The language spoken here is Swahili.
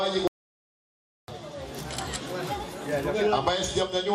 kwa Ambaye sijamnyanyua